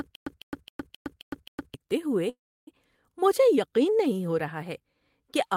آپ دیکھتے ہوئے مجھے یقین نہیں ہو رہا ہے کہ